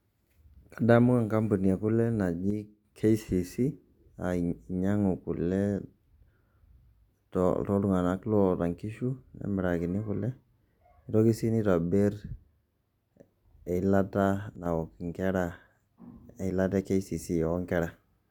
Kadamu enkampuni e kule naji KCC naa inyang'u kule toltung'anak loata nkishu nemirakini kule, nitoki sii nitobir eilata naok inkera eilata e KCC o nkera.